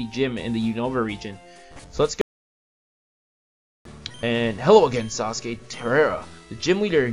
Gym in the Unova region. So let's go And hello again, Sasuke Terrera. The gym leader,